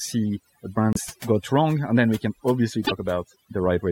see brands got wrong? And then we can obviously talk about the right way